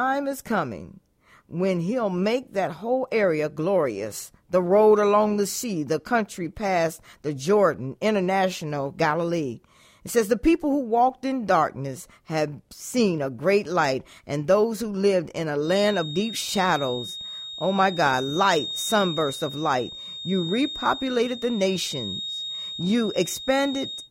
time is coming when he'll make that whole area glorious the road along the sea, the country past the Jordan, international Galilee. It says, The people who walked in darkness have seen a great light, and those who lived in a land of deep shadows. Oh my God, light, sunburst of light. You repopulated the nations, you expanded